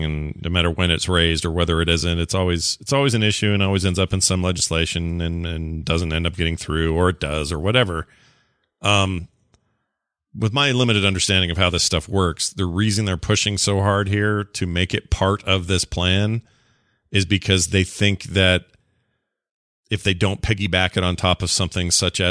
and no matter when it's raised or whether it isn't, it's always it's always an issue, and always ends up in some legislation, and and doesn't end up getting through, or it does, or whatever. Um, with my limited understanding of how this stuff works, the reason they're pushing so hard here to make it part of this plan is because they think that if they don't piggyback it on top of something such as